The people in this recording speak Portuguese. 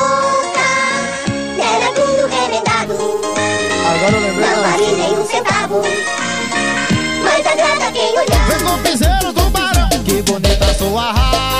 né?